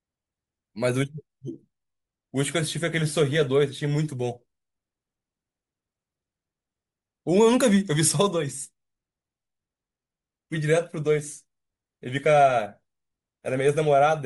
Mas o último, o último que eu assisti foi aquele Sorria dois achei muito bom. Um eu nunca vi, eu vi só o dois. Fui direto pro dois. Eu vi com a... Era minha ex-namorada,